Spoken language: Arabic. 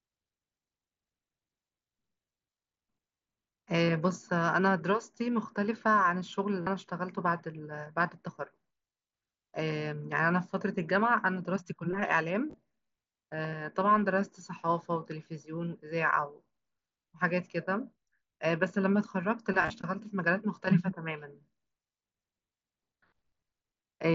آه بص آه، انا دراستي مختلفة عن الشغل اللي انا اشتغلته بعد ال- بعد التخرج آه يعني انا في فترة الجامعة انا دراستي كلها اعلام آه طبعا درست صحافة وتلفزيون اذاعة وحاجات كده آه بس لما اتخرجت لا اشتغلت في مجالات مختلفة تماما